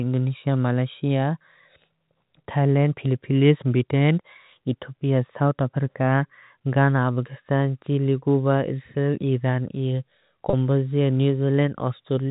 Indonesia Malaysia Thailand Philipines Vietnam Ethopia South Africa Ghana Uzbekistan Chile Cuba Israel Iran Irad Combodia New Zealand Australia